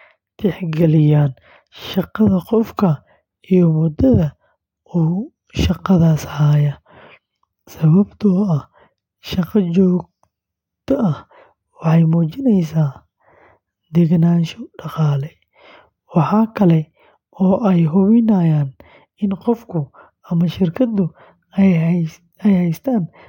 tixgeliyaan shaqada qofka iyo muddada uu shaqadaas hayay, sababtoo ah shaqo joogto ah waxay muujinaysaa degganaansho dhaqaale. Waxa kale oo ay hubiyaan in qofka ama shirkaddu ay haystaan